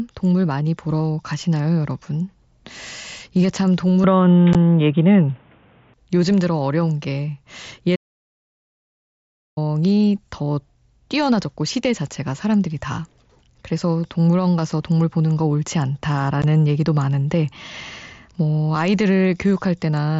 동물 많이 보러 가시나요, 여러분? 이게 참 동물원 얘기는 요즘 들어 어려운 게 감수성이 더 뛰어나졌고 시대 자체가 사람들이 다 그래서 동물원 가서 동물 보는 거 옳지 않다라는 얘기도 많은데 뭐 아이들을 교육할 때나